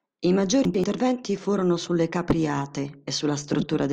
I maggiori interventi furono sulle capriate e sulla struttura del